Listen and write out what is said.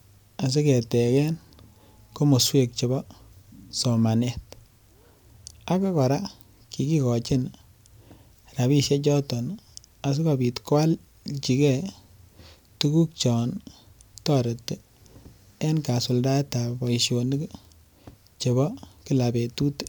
asi keteken komoswek chebo somanet, ake kora kikikochin rabiisiechoton asikobit koalchikei tukuk chon toreti en kasuldaetab boisionik ii chebo kila betut ii